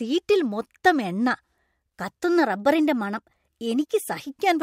സീറ്റിൽ മൊത്തം എണ്ണ. കത്തുന്ന റബ്ബറിന്‍റെ മണം. എനിക്ക് സഹിക്കാൻ